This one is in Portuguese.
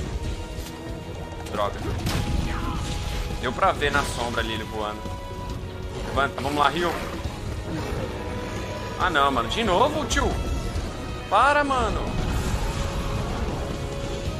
Droga. Deu pra ver na sombra ali ele voando levanta. Vamos lá, Rio. Ah, não, mano. De novo, tio? Para, mano.